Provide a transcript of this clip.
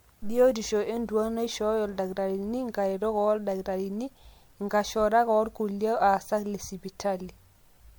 biotishu entuaa naishooyo ildakitarini, inkaretok ooldakitarini, inkashorak orkulie aasak le sipitali